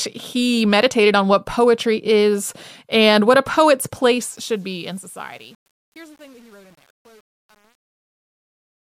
he meditated on what poetry is and what a poet's place should be in society. Here's the thing that he wrote in there, quote, "America is a poem